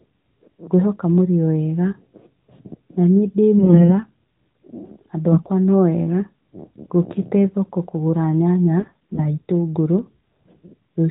Ngwĩhoka mũrĩ o ega, na niĩ ndĩ o mwega, andũ akwa no ega. Ngũkĩte thoko kũgũra nyanya na itũngũrũ nĩũndũ